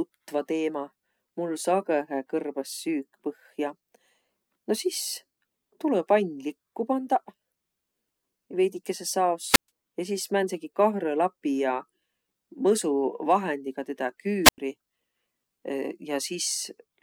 tutva teemä. Mul sagõhõhe kõrbõs süük põhja. Nu sis tulõ pann likku pandaq veidikeses aos. Ja sis määntsegi kahrõ lapi ja mõsuvahendiga tedä küüriq ja sis